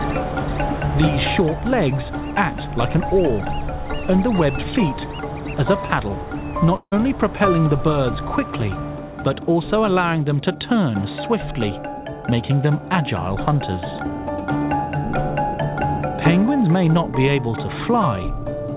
These short legs act like an oar and the webbed feet as a paddle, not only propelling the birds quickly, but also allowing them to turn swiftly, making them agile hunters. Penguins may not be able to fly,